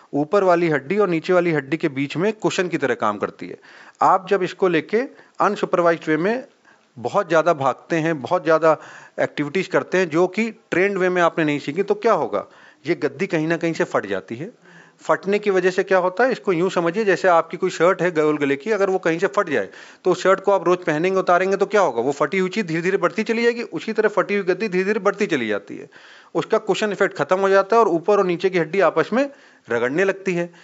ऊपर वाली हड्डी और नीचे वाली हड्डी के बीच में कुशन की तरह काम करती है आप जब इसको लेके अनसुपरवाइज वे में बहुत ज़्यादा भागते हैं बहुत ज़्यादा एक्टिविटीज़ करते हैं जो कि ट्रेंड वे में आपने नहीं सीखी तो क्या होगा ये गद्दी कहीं ना कहीं से फट जाती है फटने की वजह से क्या होता है इसको यूँ समझिए जैसे आपकी कोई शर्ट है गयल गले की अगर वो कहीं से फट जाए तो उस शर्ट को आप रोज़ पहनेंगे उतारेंगे तो क्या होगा वो फटी हुई चीज़ धीरे धीरे बढ़ती चली जाएगी उसी तरह फटी हुई गद्दी धीरे धीरे बढ़ती चली जाती है उसका कुशन इफेक्ट खत्म हो जाता है और ऊपर और नीचे की हड्डी आपस में रगड़ने लगती है